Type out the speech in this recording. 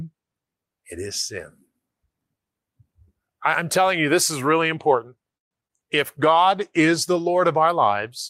it is sin. I'm telling you, this is really important. If God is the Lord of our lives,